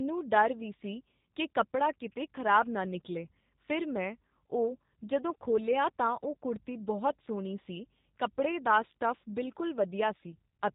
ਮੈਨੂੰ ਡਰ ਵੀ ਸੀ ਕਿ ਕੱਪੜਾ ਕੀਤੇ ਖ਼ਰਾਬ ਨਾ ਨਿਕਲੇ, ਫਿਰ ਮੈਂ ਉਹ ਜਦੋਂ ਖੋਲ੍ਹਿਆ ਤਾਂ ਉਹ ਕੁੜਤੀ ਬਹੁਤ ਸੋਹਣੀ ਸੀ, ਕੱਪੜੇ ਦਾ ਸਟੱਫ ਬਿਲਕੁਲ ਵਧੀਆ ਸੀ